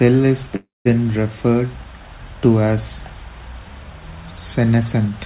cell is then referred to as senescent.